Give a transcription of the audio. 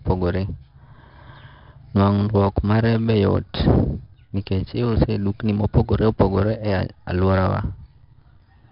opogore, nuang'ruok mare be yot nikech iuse e dukni mopogore opogore e aluorawa.